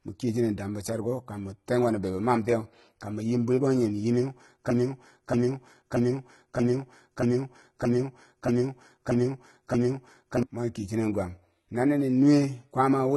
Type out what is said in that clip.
mo kiye chinen dambo charko kambo ten gwanib bembo mamtiyeu kambo yim bwa bangjinghe bo yimeu kaka mon kiye chinen gwam na nini nuwe kwaama wi